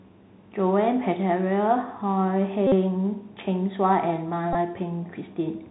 Joan Pereira Ha Heng Cheng Swa and Mak Lai Peng Christine